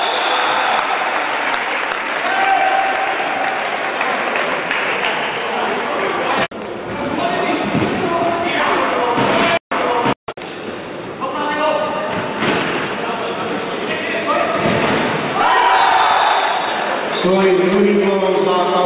Soy l'unico usato a